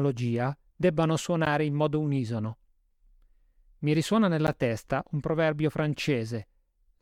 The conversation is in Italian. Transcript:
tecnologia debbano suonare in modo unisono. Mi risuona nella testa un proverbio francese,